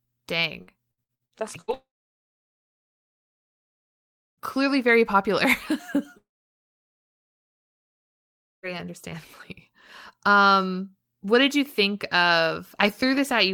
Dang. That's cool. clearly very popular. Very understandably. Um what did you think of? I threw this at you